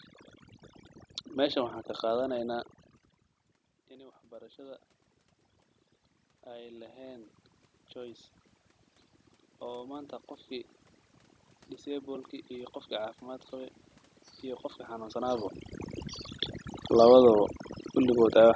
Meshan waxan ka qadaneyna ini wax barashaada ee lehen choice oo manta qofki disebolki qofki lugta qawe iyo qofki xanun sana bo lawdha kuligod ee